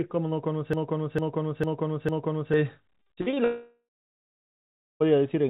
¿cómo no conocer Eh, sí, la podría decir, en